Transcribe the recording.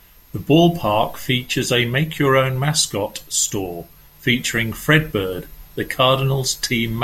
The ballpark features a make-your-own-mascot store featuring Fredbird, the Cardinals' team